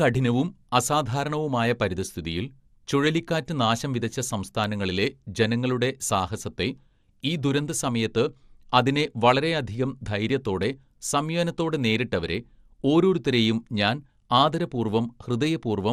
കഠിനവും അസാധാരണവുമായ പരിതസ്ഥിതിയില്‍, ചുഴലിക്കാറ്റ് നാശംവിതച്ച സംസ്ഥാനങ്ങളിലെ ജനങ്ങളുടെ സാഹസത്തെ, ഈ ദുരന്ത സമയത്ത് അതിനെ വളരെയധികം ധൈര്യത്തോടെ, സംയനത്തോടെ നേരിട്ടവരെ, ഓരോരുത്തരെയും ഞാന്‍ ആദരപൂര്‍വ്വം, ഹൃദയപൂര്‍വ്വം